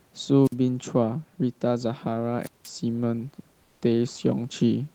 Soo Bin Chua Rita Zahara Simon Tay Seong Chee